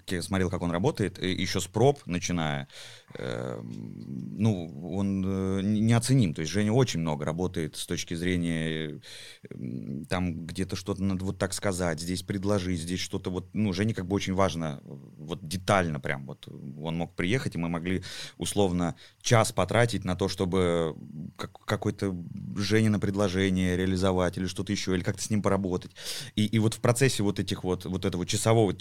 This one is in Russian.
я смотрел, как он работает, еще с проб начиная, э, ну, он э, неоценим. То есть Женя очень много работает с точки зрения э, там где-то что-то надо вот так сказать, здесь предложить, здесь что-то вот, ну, Жене как бы очень важно, э, вот детально прям вот он мог приехать, и мы могли условно час потратить на то, чтобы как, какое-то на предложение реализовать или что-то еще, или как-то с ним поработать. И и вот в процессе вот этих вот, вот этого часового,